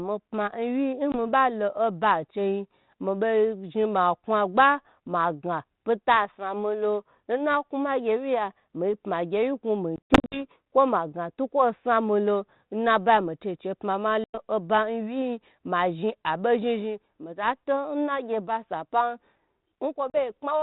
mi pma wyi malo ba chi mi bo zhni ma knagba ma gyah peta sna milo n na knuma gyiwyi ya mi pma gewyi kwu mi chepyi kwo magna tukwo snamilo n na byi mi to che pma malo oba n wyi mazhni abo zhni zhni mi ta to n nagyiba sa pam n kwobo kpawo